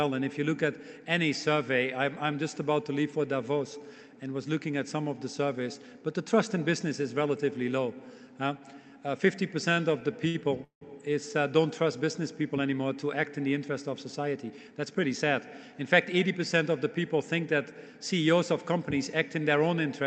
well. And if you look at any survey, I'm, I'm just about to leave for Davos and was looking at some of the surveys, but the trust in business is relatively low. Huh? 50% uh, of the people is uh, don't trust business people anymore to act in the interest of society. That's pretty sad. In fact, 80% of the people think that CEOs of companies act in their own interest